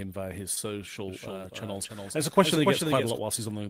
him via his social uh, channels. And it's a question that he gets quite a lot whilst he's on the,